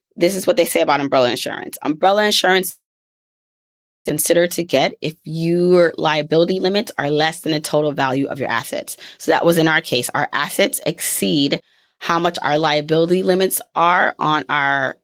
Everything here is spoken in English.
this is what they say about umbrella insurance. Umbrella insurance, consider to get if your liability limits are less than the total value of your assets. So that was in our case. Our assets exceed how much our liability limits are on our